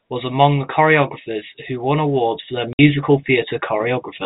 was among the choreographers who won awards for their musical theatre choreographer.